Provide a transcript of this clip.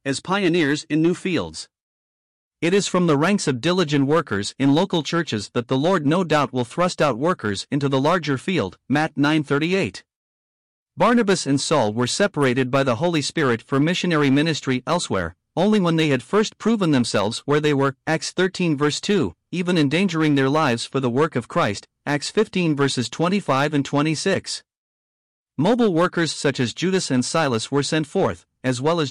As pioneers in new fields. It is from the ranks of diligent workers in local churches that the Lord no doubt will thrust out workers into the larger field. Matt 9:38. Barnabas and Saul were separated by the Holy Spirit for missionary ministry elsewhere only when they had first proven themselves where they were, Acts 13 verse 2, even endangering their lives for the work of Christ, Acts 15 verses 25 and 26. Mobile workers such as Judas and Silas were sent forth, as well as